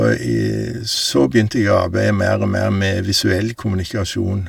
i så begynte jeg å arbeide mer og mer med visuell kommunikasjon.